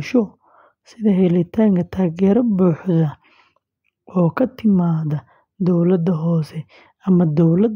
bulsho, sida helitaanka taageero buuxda oo ka timaadda dowladda hoose ama dowladda